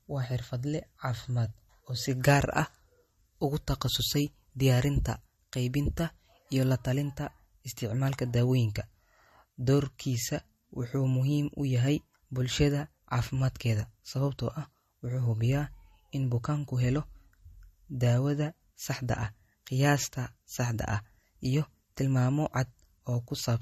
waa xirfadle caafimaad oo si gaar ah ugu takhasusay diyaarinta, qaybin­ta, iyo la-talinta isticmaalka dawooyinka. Doorkiisa wuxuu muhiim u yahay bulshada caafimaadkeeda, sababtoo ah wuxuu hubiyaa in bukaanku helo daawada saxda ah, qiyaasta saxda ah, iyo tilmaamo cad oo ku saabsan